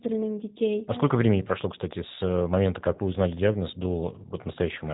остальных детей. А сколько времени прошло, кстати, с э, момента, как вы узнали диагноз, до вот настоящего